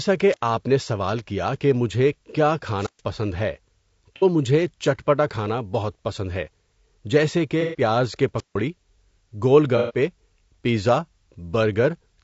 جیسے کہ آپ نے سوال کیا کہ مجھے کیا کھانا پسند ہے تو مجھے چٹپٹا کھانا بہت پسند ہے جیسے کہ پیاز کے پکوڑی، گول گپے پزا، برگر،